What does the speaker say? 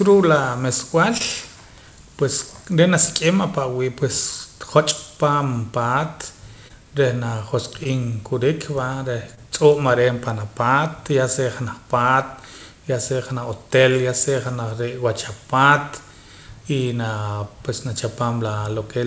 ruu' la mesab'al pues re' nasik'im ahpare' wii' pues joch' paam paat reh najosqiib' kurik va reh tz'oo' mareeen pan apaat ya sea janaj paat ya sea janaj hotel ya sea janaj re'ee wach apaat y naa pues nachapam laa lo ke es